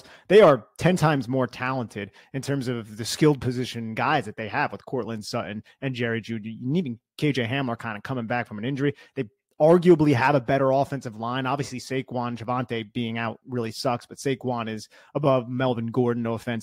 They are 10 times more talented in terms of the skilled position guys that they have with Courtland Sutton and Jerry Jeudy, even needing KJ Hamler kind of coming back from an injury. They arguably have a better offensive line. Obviously, Saquon Javonte being out really sucks, but Saquon is above Melvin Gordon, no offense,